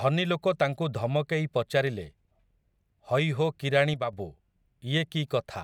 ଧନୀଲୋକ ତାଙ୍କୁ ଧମକେଇ ପଚାରିଲେ, ହଇହୋ କିରାଣି ବାବୁ, ଇଏ କି କଥା